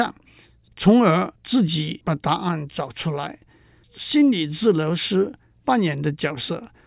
向，从而自己把答案找出来。心理治疗师扮演的角色